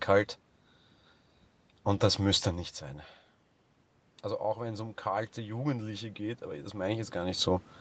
kalt. Und das müsste nicht sein. Also auch wenn es um kalte Jugendliche geht, aber das meine ich jetzt gar nicht so.